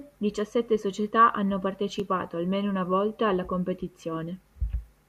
diciassette società hanno partecipato almeno una volta alla competizione.